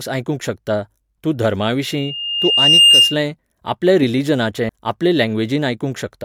आयकूंक शकता, तूं धर्माविशीं, तूं आनीक कसलेंय, आपल्या रिलिजनाचें, आपले लॅंग्वेजीन आयकूंक शकता.